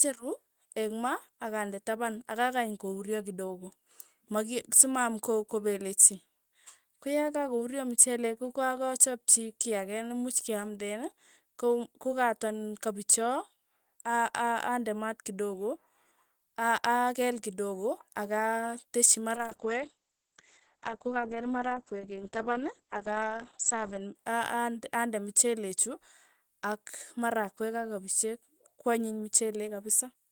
acheru eng' ma akande tapan, akakany kouryo kidogo, maki simaam ko kopele chii, koyakakouryo mchelek, kokakachapchi kiake ne muuch kemanden ko kokaton kapicho a- a- ande maat kidogo, a- a- akeel kidgo, akateschi marakwek, ak kokaker marakwek eng' tapen, ak a sapen a- a ande mchele chu ak marakwek ak kopichek, kwanyiny mchelek kapisa.